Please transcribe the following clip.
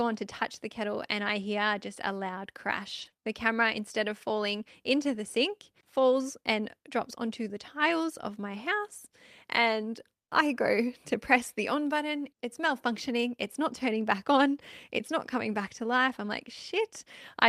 gone to touch the kettle, and I hear just a loud crash. The camera, instead of falling into the sink, falls and drops onto the tiles of my house, and I go to press the on button, it's malfunctioning, it's not turning back on, it's not coming back to life. I'm like, shit. I